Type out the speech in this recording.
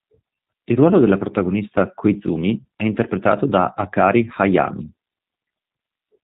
Il ruolo della protagonista Koizumi è interpretato da Akari Hayami.